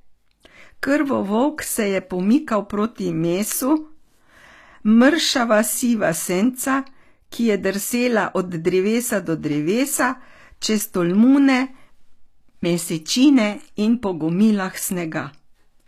Krvovolk se je pomikal proti mesu, mršava siva senca, ki je drsela od drevesa do drevesa, čez tolmune mesečine in po gomilah snega.